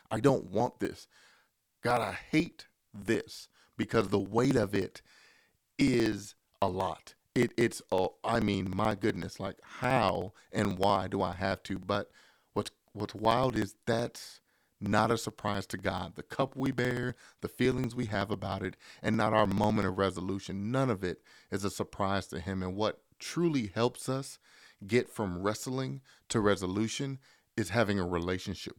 I don't want this. God, I hate this because the weight of it is a lot. It it's all I mean, my goodness, like how and why do I have to? But what's what's wild is that's not a surprise to God. The cup we bear, the feelings we have about it, and not our moment of resolution, none of it is a surprise to Him. And what truly helps us get from wrestling to resolution is having a relationship